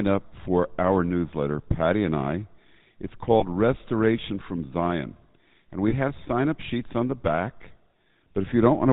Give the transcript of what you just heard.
up for our newsletter, Patty and I. It's called Restoration from Zion. And we have sign up sheets on the back. But if you don't want to